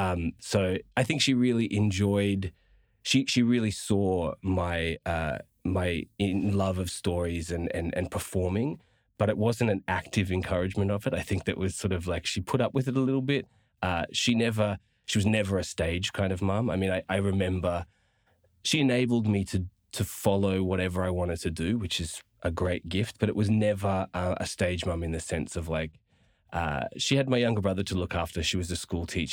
um, so i think she really enjoyed she she really saw my uh, my in love of stories and and and performing but it wasn't an active encouragement of it i think that was sort of like she put up with it a little bit uh, she never she was never a stage kind of mum i mean I, I remember she enabled me to to follow whatever i wanted to do which is a great gift, but it was never uh, a stage mum in the sense of like uh, she had my younger brother to look after. She was a school teacher